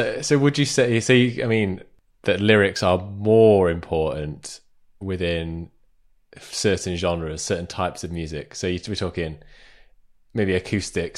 so would you say you see I mean that lyrics are more important within certain genres, certain types of music. So you, we're talking maybe acoustic,